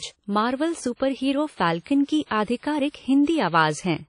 Marvel superhero Falcon की आधिकारिक हिंदी आवाज़ हैं।